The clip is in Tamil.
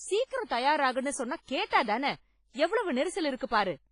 சீக்கிரம் தயாராகுன்னு சொன்னா கேட்டா தான! எவ்வளவு நெரிசல் இருக்குப், பாரு!